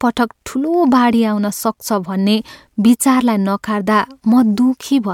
पटक ठुलो बाढी आउन सक्छ भन्ने विचारलाई नकार्दा म दुःखी